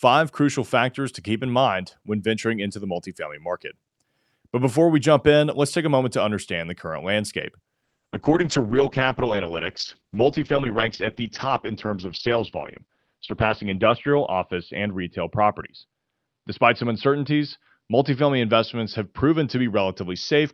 five crucial factors to keep in mind when venturing into the multifamily market. But before we jump in, let's take a moment to understand the current landscape. According to Real Capital Analytics, multifamily ranks at the top in terms of sales volume, surpassing industrial, office, and retail properties. Despite some uncertainties, multifamily investments have proven to be relatively safe